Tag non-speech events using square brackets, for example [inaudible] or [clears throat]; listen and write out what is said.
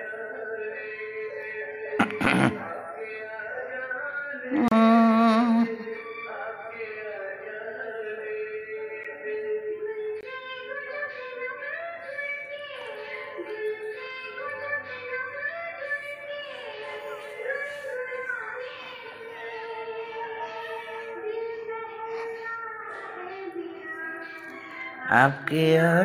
Hmm. [clears throat] आपके आ